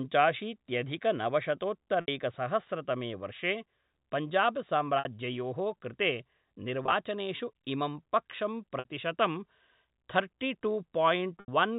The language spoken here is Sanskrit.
पञ्चाशीत्यधिकनवशतोत्तरैकसहस्रतमे वर्षे पञ्जाबस्साम्राज्ययोः कृते निर्वाचनेषु इमं पक्षं प्रतिशतं थर्टिटु पायिण्ट् वन्